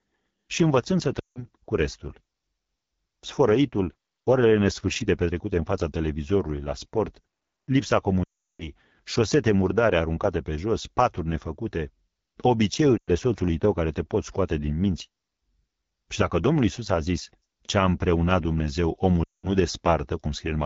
și învățând să trăim cu restul. Sfărăitul, orele nesfârșite petrecute în fața televizorului la sport, lipsa comunicării, șosete murdare aruncate pe jos, paturi nefăcute, obiceiurile soțului tău care te pot scoate din minți. Și dacă Domnul Isus a zis, ce a împreunat Dumnezeu, omul despartă, cum scrie în